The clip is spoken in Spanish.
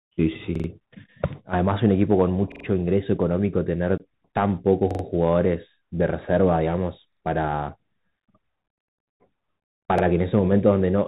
sí, sí, sí. Además, un equipo con mucho ingreso económico, tener tan pocos jugadores de reserva, digamos, para, para que en esos momentos donde no,